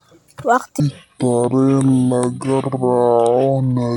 waqti tareen laga raaco